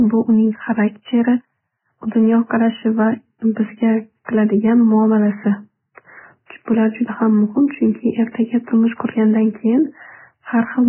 bu uning harakter, dunyoqarashi va bizga qiladigan muomalasi. Bular juda ham muhim chunki ertaga turmush qurgandan keyin har xil